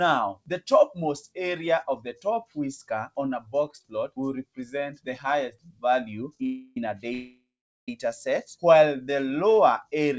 now the topmost area of the top whisker on a box plot will represent the highest value in a data set, while the lower area